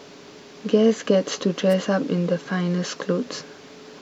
guests get to dress up in their finest clothes